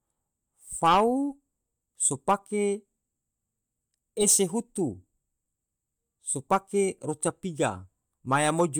fau sopake ese hutu sopake roca piga maya moju